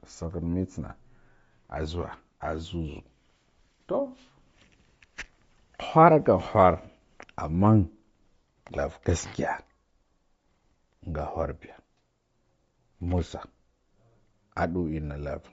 sakhar mitsena azuwo azu enna to khura kam khura amman lava gaskiya nga khar biya musa